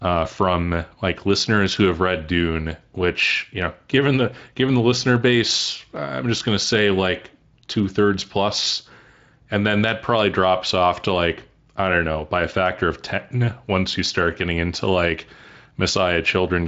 uh, from like listeners who have read Dune, which you know, given the given the listener base, I'm just gonna say like two thirds plus, and then that probably drops off to like I don't know by a factor of ten once you start getting into like Messiah, Children,